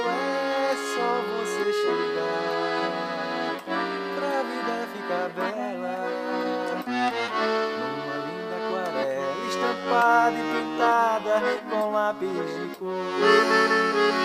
É só você chegar Pra vida ficar bela Numa linda aquarela Estampada e pintada Com lápis de cor